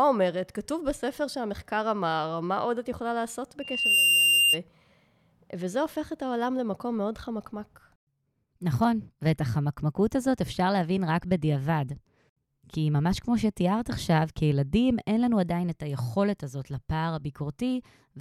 אומרת, כתוב בספר שהמחקר אמר, מה עוד את יכולה לעשות בקשר לעניין הזה? וזה הופך את העולם למקום מאוד חמקמק. נכון, ואת החמקמקות הזאת אפשר להבין רק בדיעבד. כי ממש כמו שתיארת עכשיו, כילדים אין לנו עדיין את היכולת הזאת לפער הביקורתי,